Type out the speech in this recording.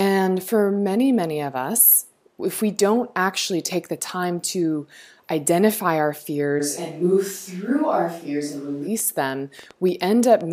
And for many, many of us, if we don't actually take the time to identify our fears and move through our fears and release them, we end up